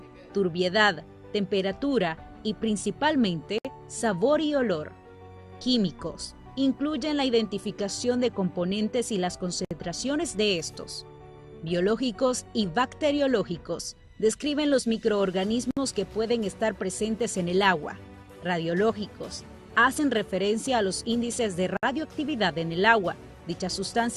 turbiedad, temperatura y principalmente sabor y olor. Químicos incluyen la identificación de componentes y las concentraciones de estos. Biológicos y bacteriológicos describen los microorganismos que pueden estar presentes en el agua. Radiológicos hacen referencia a los índices de radioactividad en el agua. Dichas sustancias